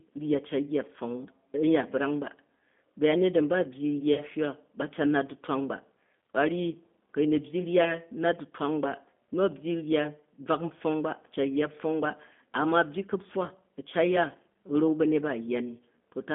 rya cat yya pfong a̱n ya brang ba, ba̱yangyet dan ba a̱ byyi rya hywa ba cat nat du̱twang ba, to a̱ ryyi ku a̱yin a̱ byyi ryya nat du̱twang ba nu a̱ byyi rya bvak npfong ba, a̱ cat yya pfong ba ama a̱ byyi ka̱pfwa a̱ cat ya a̱ rau ba̱nyet ba yya ni to